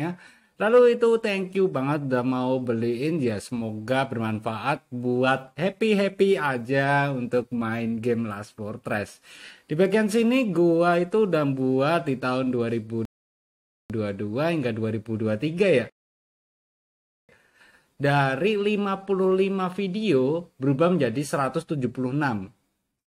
Lalu itu thank you banget udah mau beliin ya. Semoga bermanfaat buat happy happy aja untuk main game Last Fortress. Di bagian sini gue itu udah buat di tahun 2022 hingga 2023 ya dari 55 video berubah menjadi 176.